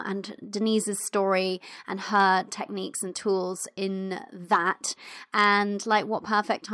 and Denise's story and her techniques and tools in that. And like, what perfect